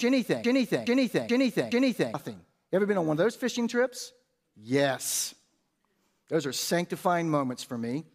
anything. nothing. Ever been on one of those fishing trips? Yes. Those are sanctifying moments for me.